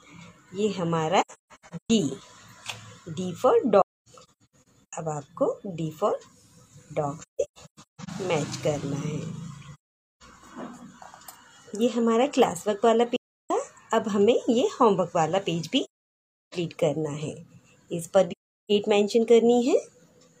ये हमारा D D for dog अब आपको डी फॉर डॉग से मैच करना है ये हमारा क्लास वर्क वाला था अब हमें ये होमवर्क वाला पेज भी कंप्लीट करना है इस पर भी डेट मेंशन करनी है